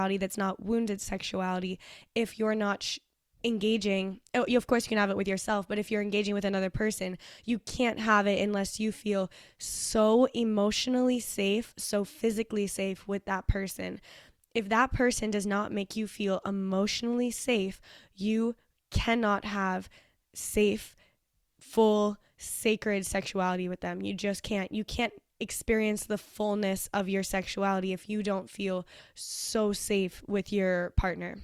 that's not wounded sexuality if you're not. Sh- engaging oh, of course you can have it with yourself but if you're engaging with another person you can't have it unless you feel so emotionally safe so physically safe with that person if that person does not make you feel emotionally safe you cannot have safe, full, sacred sexuality with them. You just can't. You can't experience the fullness of your sexuality if you don't feel so safe with your partner.